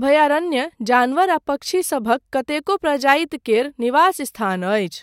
अभयारण्य जानवर आ पक्षी सभक कतेको प्रजाति केर निवास स्थान अछि।